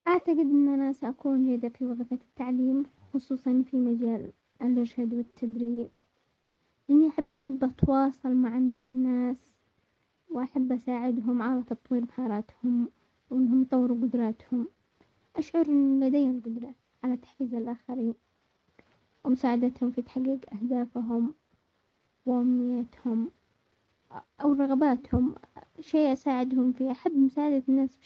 اعتقد ان انا ساكون خصوصا في مجال الارشاد والتدريب، لاني احب اتواصل مع الناس واحب اساعدهم على تطوير مهاراتهم وانهم يطوروا قدراتهم، اشعر ان لديهم قدرة على تحفيز الاخرين، ومساعدتهم في تحقيق اهدافهم وامنيتهم او رغباتهم، شيء اساعدهم في، احب مساعدة الناس